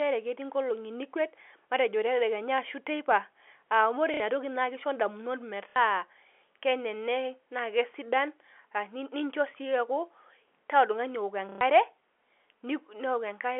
ajo ketii nkolong'i nikwet, tedekenya ashu teipa, amu ore ina toki naa kisho damunot, metaaa keneneng' naa kesidan, nincho sii eeku, taa oltungani ook enkare,